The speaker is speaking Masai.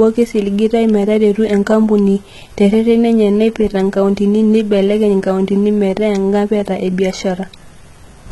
keisiligitay metaretu enkampuni tereten enye naipirita inkauntini, neibelekenya nkauntini metaa ngapeta e biashara.